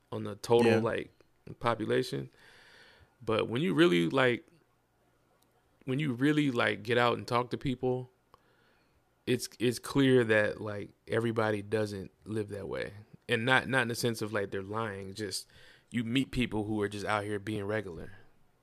on the total yeah. like population. But when you really like, when you really like get out and talk to people, it's it's clear that like everybody doesn't live that way, and not not in the sense of like they're lying. Just you meet people who are just out here being regular